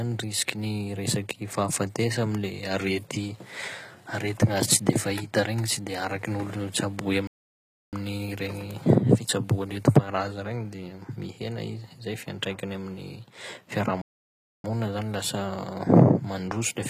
zany riskin'ny resaky fahafatesa am'le arety aretigna tsy de fahita regny sy de arakin'olo tsaboy amin'ny regny fitsaboa nenti-paharaza regny de mihena izy, zay fiantraikany amin'ny fiarahamonina zany lasa mandroso le